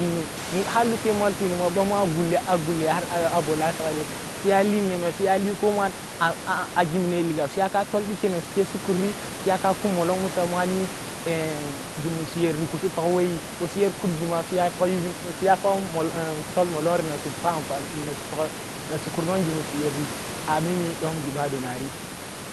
tungnun, har luteh maltung nungma bamu a gulli a gulli har a bolatsagre suya lee nyemeh suya lee koman a gimi na ye liga, suya ka tol bike na su kas u kuri suya kum mullong musuya muani gimu suyeri ku su pag wo yi boh su yer kurgi ma suya pag usi tol mullongri na nap ag amfani wo yi amimi gi bado